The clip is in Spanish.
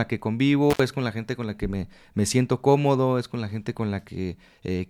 la que convivo, es con la gente con la que me, siento cómodo, es con la gente con la que eh,